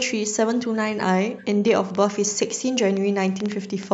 three seven two nine I and date of birth is sixteen January nineteen fifty four